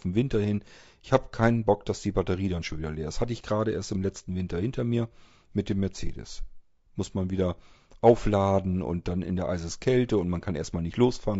den Winter hin, ich habe keinen Bock, dass die Batterie dann schon wieder leer ist. Hatte ich gerade erst im letzten Winter hinter mir mit dem Mercedes. Muss man wieder aufladen und dann in der Eiseskälte und man kann erstmal nicht losfahren,